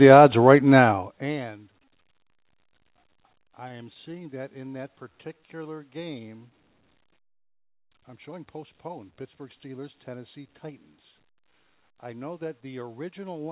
the odds right now, and I am seeing that in that particular game. I'm showing postponed Pittsburgh Steelers, Tennessee Titans. I know that the original